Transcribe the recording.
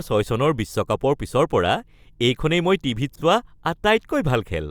চনৰ বিশ্বকাপৰ পিছৰ পৰা এইখনেই মই টিভিত চোৱা আটাইতকৈ ভাল খেল।